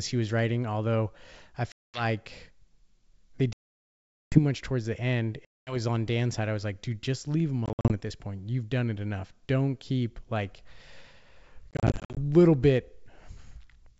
he was writing, although I felt like they did much towards the end was on Dan's side. I was like, dude, just leave him alone at this point. You've done it enough. Don't keep like got a little bit